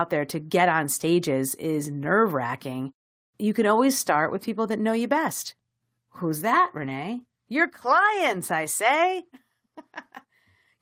there to get on stages is nerve wracking, you can always start with people that know you best. Who's that, Renee? Your clients, I say.